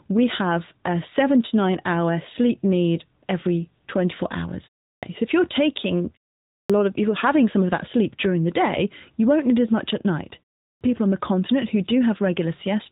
we have a seven to nine hour sleep need every 24 hours, say. So if you're taking lot of, if you're having some of that sleep during the day, you won't need as much at night. So people on the continent who do have regular siestas,